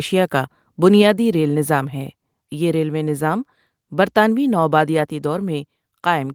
کا بنیادی ریل نطام ہے یہ ریلوے نظام برطانوی نوآبادیاتی دور میں قائم